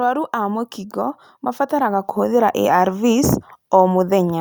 Arwaru a mũkingo mabataraga kũhuthĩra ARVs o mũthenya.